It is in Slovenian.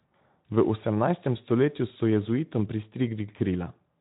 V osemnajstem stoletju so jezuitom pristrigli krila.